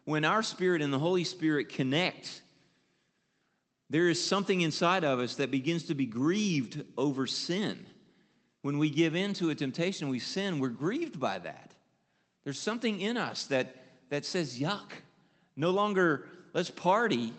When our spirit and the Holy Spirit connect, there is something inside of us that begins to be grieved over sin. When we give in to a temptation, we sin, we're grieved by that. There's something in us that, that says, yuck. No longer let's party,